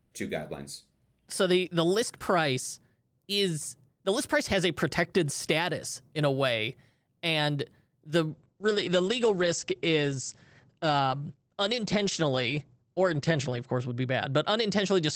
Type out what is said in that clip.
two guidelines. So the the list price is the list price has a protected status in a way, and the really the legal risk is um, unintentionally or intentionally, of course, would be bad, but unintentionally